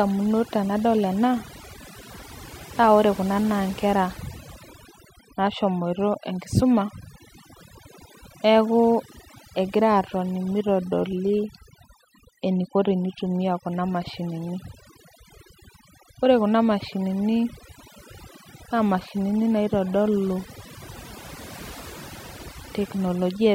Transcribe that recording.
indamunot tenadol ena, naa ore kuna naa inkera, naashomoito enkisuma, neaku egira aatoni meitodoli eneiko teneitumiya kuna mashinini. Ore kuna mashinini na imashinini naitodolu teknolojia e